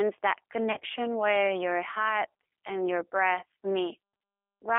that connection where your heart and your breath meet, right